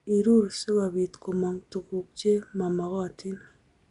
Irur sikobit komong tuguk che mamakotin